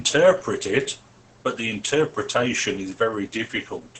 interpret it, but the interpretation is very difficult.